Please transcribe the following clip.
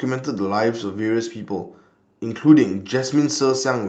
documented The Lives of various People including Jasmine Ser Xiang